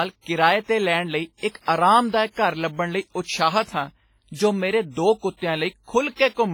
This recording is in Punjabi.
ਕਿਰਾਏ 'ਤੇ ਲੈਣ ਲਈ ਇੱਕ ਆਰਾਮਦਾਇਕ ਘਰ ਲੱਭਣ ਲਈ ਉਤਸ਼ਾਹਿਤ ਹਾਂ, ਜੋ ਮੇਰੇ ਦੋ ਕੁੱਤਿਆਂ ਲਈ ਖੁੱਲ੍ਹ ਕੇ